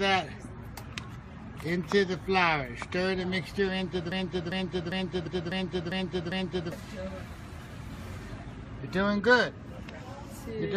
that into the flour. Stir the mixture into the You're doing good. Two. You're